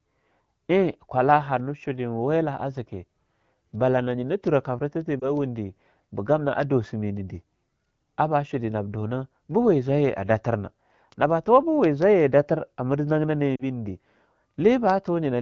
eing kwalah hana shude ein welah a zeke. Balah na nyina turah kabrithateh wunde ba gamnah a dosime nede aba shude nab dunah, bewee zwaye a datir nah. Na bah tuwah bu wee zwaye a datir ha mir naginah na e be nah de, le bah tu nyena